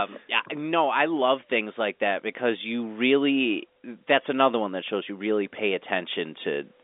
yeah, no, I love things like that because you really that's another one that shows you really pay attention to